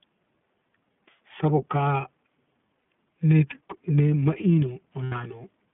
sagog ka nei me i no onano